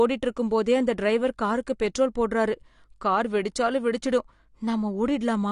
ஓடிட்டு இருக்கும்போதே அந்த டிரைவர் காருக்கு பெட்ரோல் போடுறாரு. கார் வெடிச்சாலும் வெடிச்சிடும். நாம ஓடிடலாமா?